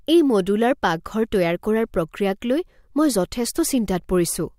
এটা মডুলাৰ পাকঘৰ তৈয়াৰ কৰাৰ প্ৰক্ৰিয়াক লৈ মই যথেষ্ট চিন্তাত পৰিছোঁ।